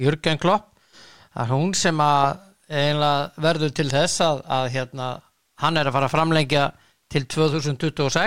Jürgen Klopp það er hún sem að verður til þess að, að hérna, hann er að fara að framlengja til 2026